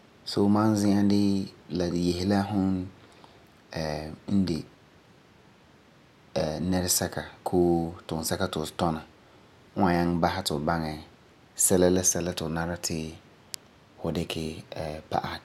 Koo tunsɛka ti fu tuna n wan nyaŋɛ tu fu baŋɛ sɛla la sɛla ti fu nari fu dikɛ pa'asɛ